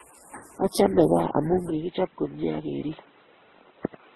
Achame gaa amu kigichop komnyei ageribe